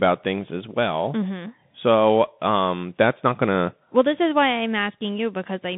about things as well. Mm-hmm. So um, that's not gonna. Well, this is why I'm asking you because I